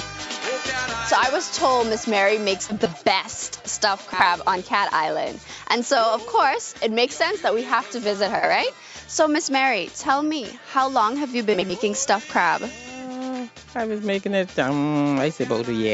was told Miss Mary makes the best stuffed crab on Cat Island. And so, of course, it makes sense that we have to visit her, right? So, Miss Mary, tell me, how long have you been making stuffed crab? Uh, I was making it, um, I say about a year